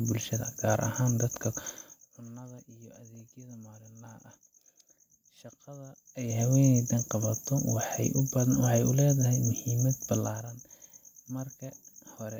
bulshada, gaar ahaan dhanka cunnada iyo adeegyada maalinlaha ah. Shaqada ay haweeneydan qabato waxay leedahay muhiimad ballaaran. Marka hore,